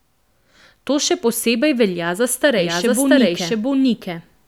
To še posebej velja za starejše bolnike.